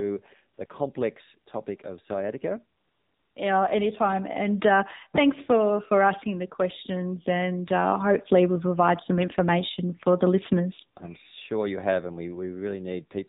through the complex topic of sciatica. Yeah, anytime. And uh, thanks for, for asking the questions, and uh, hopefully, we'll provide some information for the listeners. I'm sure you have, and we, we really need people,